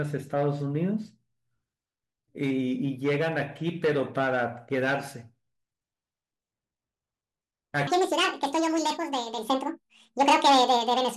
hacia Estados Unidos y, y llegan aquí, pero para quedarse. Aquí en mi ciudad, que estoy yo muy lejos de- del centro. Yo creo que de, de- de Venezuela